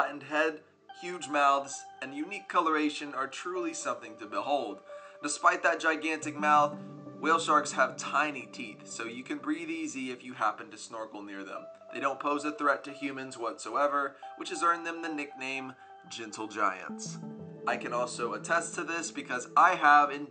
flattened head, huge mouths, and unique coloration are truly something to behold. Despite that gigantic mouth, whale sharks have tiny teeth, so you can breathe easy if you happen to snorkel near them. They don't pose a threat to humans whatsoever, which has earned them the nickname Gentle Giants. I can also attest to this because I have